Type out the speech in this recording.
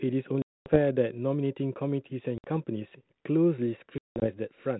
it is only fair that nominating committees and companies closely scrutinise that front